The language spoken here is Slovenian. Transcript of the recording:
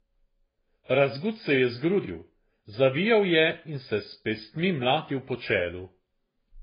Razgut se je zgrudil, zavijal je in se s pestmi mlatil po čelu.